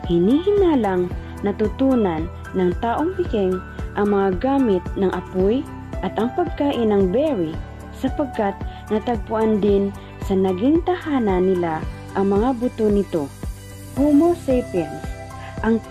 Hinihinalang natutunan ng taong piking ang mga gamit ng apoy at ang pagkain ng berry sapagkat natagpuan din sa naging tahanan nila ang mga buto nito. Homo sapiens ang